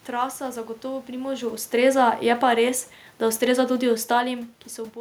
Trasa zagotovo Primožu ustreza, je pa res, da ustreza tudi ostalim, ki so v